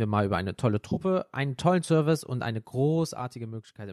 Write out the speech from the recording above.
wir mal über eine tolle Truppe, einen tollen Service und eine großartige Möglichkeit im